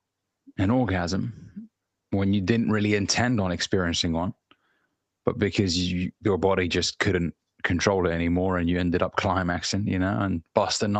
an orgasm when you didn't really intend on experiencing one, but because you, your body just couldn't control it anymore and you ended up climaxing, you know, and busting